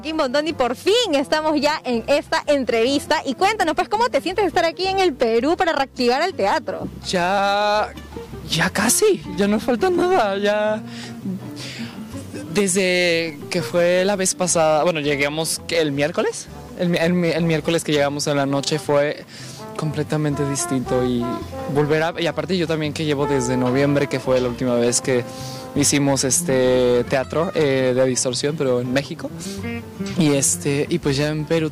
Joaquín Bondón y por fin estamos ya en esta entrevista. Y cuéntanos, pues, ¿cómo te sientes estar aquí en el Perú para reactivar el teatro? Ya, ya casi, ya no falta nada, ya... Desde que fue la vez pasada, bueno, llegamos el miércoles, el, el miércoles que llegamos en la noche fue completamente distinto y volver a, y aparte yo también que llevo desde noviembre que fue la última vez que hicimos este teatro eh, de distorsión pero en México y este y pues ya en Perú